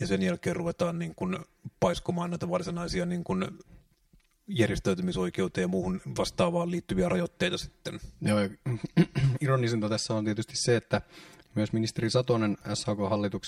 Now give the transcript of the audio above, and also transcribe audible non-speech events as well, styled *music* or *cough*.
ja sen jälkeen ruvetaan niin kuin paiskomaan näitä varsinaisia niin kuin järjestäytymisoikeuteen ja muuhun vastaavaan liittyviä rajoitteita sitten. Joo, ja *clears throat* ironisinta tässä on tietysti se, että myös ministeri Satonen SAK-hallituksessa